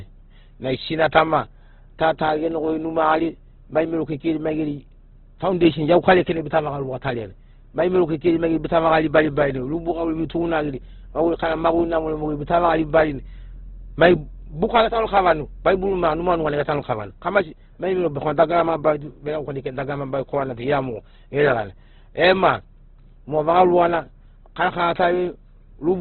nai sina tama ta ta genogoi numa gari mai mero keikeiri mai geri faundeishen iauka lekenai bita vaga rugatariani nai mero keikeiri bita vaga riba ribarini rubu gauveiri vetugunagiri maguri kara maguri namori mo geri bita vaga ribarini mai buka getanu kavani baibul ma numa nuganai getanu kavani kamasi mai mero bekirani dagara mabarari tu veregauka na ekiragiato dagara mabarana korana tu gia mogo geregana ema moga rogo rugana karakara taveini rubu